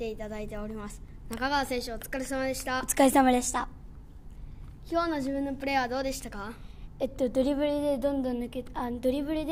いただいております中川選手お疲れ様でしたお疲れ様でした今日の自分のプレーはどうでしたかえっとドリブルでどんどん抜けあドリブルで